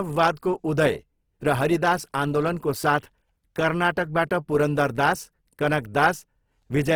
वैष्णववादको उदय र हरिदास आन्दोलनको साथ कर्नाटकबाट पुरन्दरदास, कनकदास,